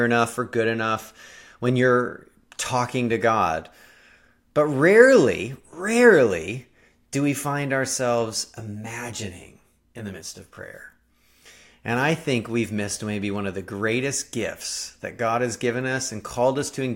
enough or good enough. When you're talking to God. But rarely, rarely do we find ourselves imagining in the midst of prayer. And I think we've missed maybe one of the greatest gifts that God has given us and called us to